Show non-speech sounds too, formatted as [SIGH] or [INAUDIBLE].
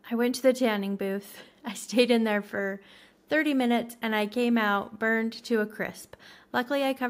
I went to the tanning booth. [LAUGHS] I stayed in there for 30 minutes and I came out burned to a crisp. Luckily, I